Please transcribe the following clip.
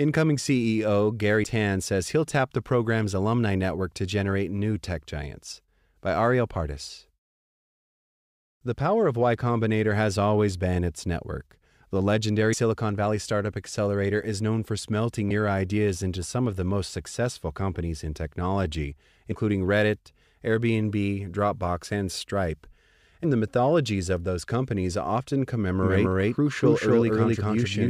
Incoming CEO Garry Tan says he'll tap the program's alumni network to generate new tech giants. By Arielle Pardes. The power of Y Combinator has always been its network. The legendary Silicon Valley startup accelerator is known for smelting mere ideas into some of the most successful companies in technology, including Reddit, Airbnb, Dropbox, and Stripe, the mythologies of those companies often commemorate crucial early contributions